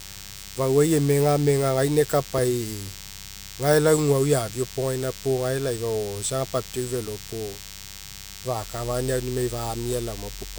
fauai emegamega gaina ekapai gae lau gua eafipogaina puo gae laifa o'o isa aga papiau felo puo fa'akafania aunimai gamia laoma puo